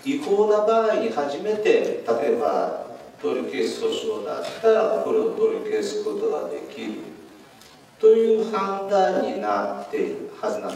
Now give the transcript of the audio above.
違法な場合に初めて例えば取り消し訴訟だったらこれを取り消すことができるという判断になっているはずなん